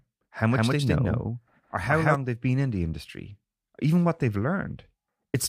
how much they know, or how long they've been in the industry, even what they've learned. It's